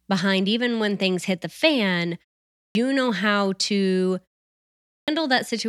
behind even when things hit the fan, you know how to handle that